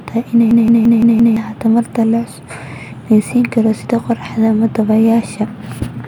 tahay inay ilaha tamarta la cusboonaysiin karo sida qorraxda ama dabaysha.